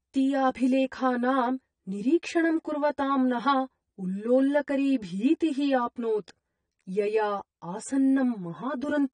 वित्तीयाभिलेखानां निरीक्षणं कुर्वतां नः उल्लोलकरी भीतिः आप्नोत्, यया आसन्नं महादुरन्तं